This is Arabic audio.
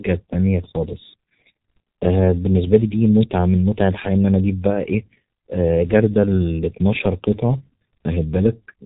حاجه تانية خالص آه بالنسبة لي دي متعة من متع الحياة إن أنا أجيب بقى إيه آه جردل ال 12 قطعة واخد بالك